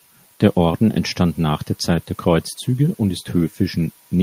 Der Orden entstand nach der Zeit der Kreuzzüge und ist höfischen,